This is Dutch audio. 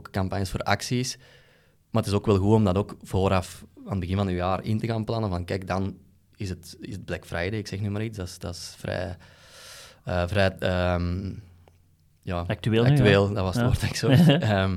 hoc campagnes, voor acties. Maar het is ook wel goed om dat ook vooraf, aan het begin van het jaar, in te gaan plannen. Van kijk, dan is het, is het Black Friday, ik zeg nu maar iets. Dat is, dat vrij... Uh, ja, actueel, actueel dat was het ja. woord ik zo... Ehm,